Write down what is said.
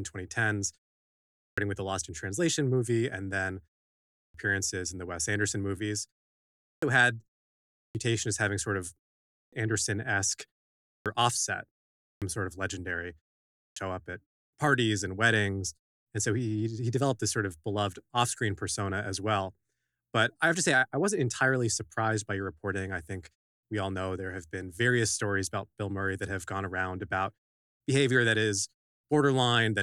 2010s, starting with the Lost in Translation movie and then a appearances in the Wes Anderson movies. had reputation as having sort of Anderson esque behavior offset that sort of legendary, where show up at parties and weddings. And so he, he developed this sort of beloved off screen persona as well. But I have to say, I, wasn't entirely surprised by your reporting. I think we all know there have been various stories about Bill Murray that have gone around about behavior that is borderline, that